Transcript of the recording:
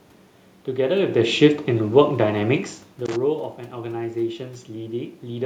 together with the shift in work dynamics the role of an organisation's leader